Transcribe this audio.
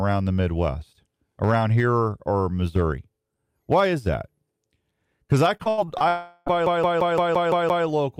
around the Midwest, around here or Missouri? Why is that? Because I called, I buy local,